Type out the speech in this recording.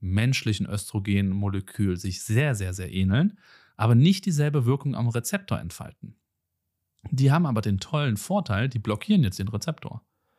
menschlichen Östrogenmolekül sich sehr, sehr, sehr ähneln, aber nicht dieselbe Wirkung am Rezeptor entfalten. Die haben aber den tollen Vorteil, die blockieren jetzt den Rezeptor,